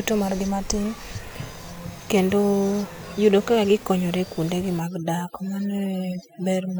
yuto mar gi matin kendo yudo kaka gikonyore e kwonde gi mag dak.